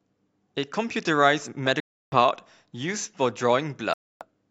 a computerised medical cart used for drawing blood